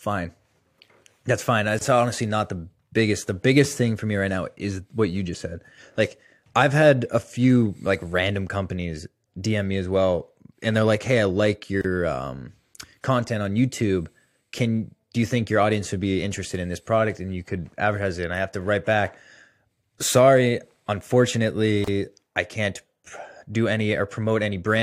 fine that's fine. It's honestly not the biggest. The biggest thing for me right now is what you just said. Like I've had a few like random companies DM me as well, and they're like, "Hey, I like your um, content on YouTube. Can do you think your audience would be interested in this product and you could advertise it?" And I have to write back, "Sorry, unfortunately, I can't do any or promote any